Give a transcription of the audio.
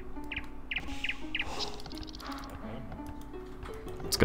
This